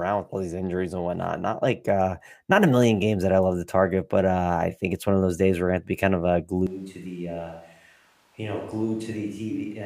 around with all these injuries and whatnot. Not like uh, not a million games that I love to target, but uh, I think it's one of those days where we're going to be kind of uh, glued to the uh, you know, glued to the TV, uh,